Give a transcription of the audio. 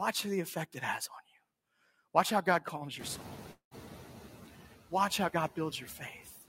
Watch the effect it has on you. Watch how God calms your soul. Watch how God builds your faith.